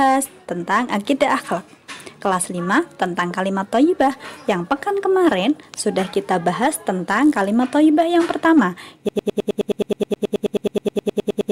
bahas tentang akidah akhlak. Kelas 5 tentang kalimat toyibah Yang pekan kemarin sudah kita bahas tentang kalimat toyibah yang pertama Ustazah